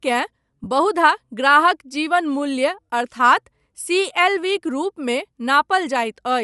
बहुधा ग्राहक जीवन मूल्य अर्थात सी.एल.वी.क रूपमे नापल जाइत